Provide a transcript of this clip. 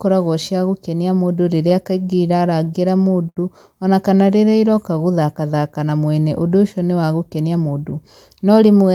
nĩikoragwo cia gũkenia mũndũ rĩrĩa kaingĩ irarangĩra mũndũ o na kana rĩrĩa iroka gũthakathaka na mwene, ũndũ ũcio nĩ wa gũkenia mũndũ. No rĩmwe